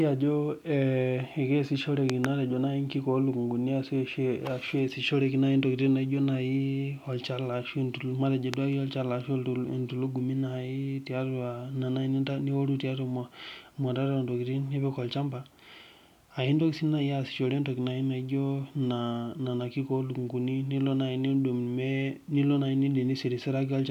Ajo kesishoreki oshi enkik olukunguni arashu kesishoreki ntokitin naaji naijio olchala entulugumu ena naaji nioru tiatua emwatata oo ntokitin nipik olchamba aintokii sii naaji asishoree entoki naijio Nena kiik olukunguni nilo naaji nisirisiraki